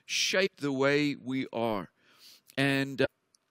shaped the way we are? And,